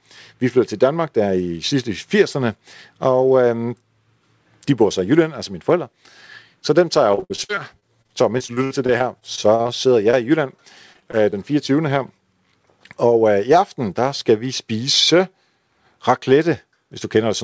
vi flyttede til Danmark der i sidste 80'erne, og øhm, de bor så i Jylland, altså mine forældre. Så dem tager jeg jo besøg. Så mens du lytter til det her, så sidder jeg i Jylland den 24. her. Og i aften, der skal vi spise raclette, hvis du kender det, sådan